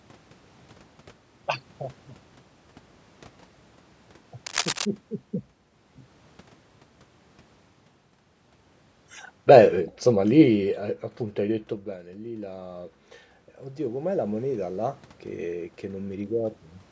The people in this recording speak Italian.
Beh, eh, insomma, lì eh, appunto hai detto bene, lì la... Oddio, com'è la moneta là? Che, che non mi ricordo.